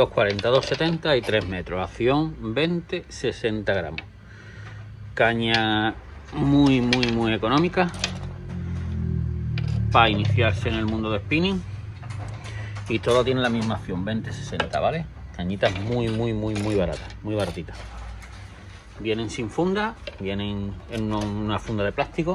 240, 270 y 3 metros. Acción 20, 60 gramos. Caña muy, muy, muy económica para iniciarse en el mundo de spinning. Y todo tiene la misma acción, 20, 60, ¿vale? Cañitas muy, muy, muy, muy baratas, muy baratitas. Vienen sin funda, vienen en una funda de plástico,